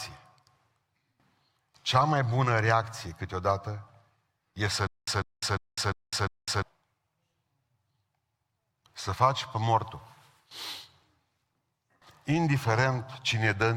Cea mai bună reacție câteodată e să Să faci pe mortul. Indiferent cine dă în